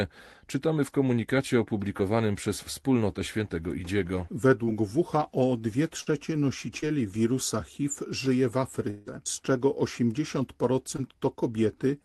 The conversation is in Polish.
czytamy w komunikacie opublikowanym przez wspólnotę świętego Idziego. Według WHO dwie trzecie nosicieli wirusa HIV żyje w Afryce, z czego 80% to kobiety